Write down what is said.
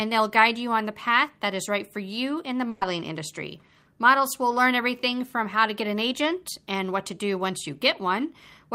and they'll guide you on the path that is right for you in the modeling industry. Models will learn everything from how to get an agent and what to do once you get one, what